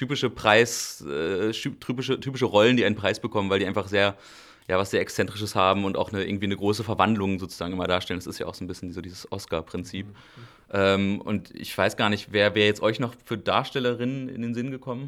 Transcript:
typische Preis, äh, typische, typische Rollen, die einen Preis bekommen, weil die einfach sehr, ja, was sehr Exzentrisches haben und auch eine, irgendwie eine große Verwandlung sozusagen immer darstellen. Das ist ja auch so ein bisschen so dieses Oscar-Prinzip. Mhm. Ähm, und ich weiß gar nicht, wer wäre jetzt euch noch für Darstellerinnen in den Sinn gekommen?